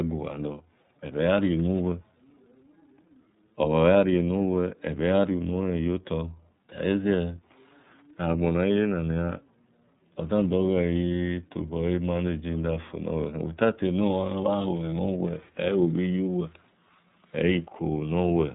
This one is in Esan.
ebhi yan rie nuwe ebheyan nunuehenyotor olezie agbon-aghiye nania odandogholtobole manage e life noghor khian without enomhan mhanhuemhonwe elobhiyuwe elikolu nowe